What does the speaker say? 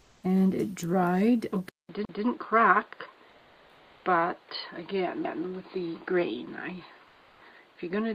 And it dried. Okay, it didn't crack. But again, with the grain, I if you're going to do this